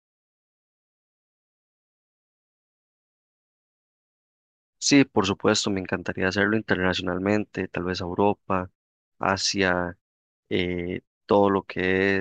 Sí, por supuesto, me encantaría hacerlo internacionalmente, tal vez a Europa, Asia, eh, todo lo que